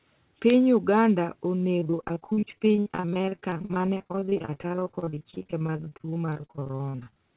piny Uganda onego akuch Piny Amerka mane odhi ataro kod chike mag tuo mar korona